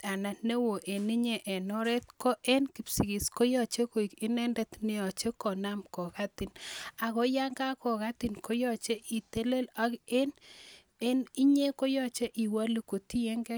anan ne oo en inye en oret ko en Kipsigis koyache koik inendet ne yache konam kokatin ako yan kakokatin ko yache itelel ak en inye koyache iwalu kotien gei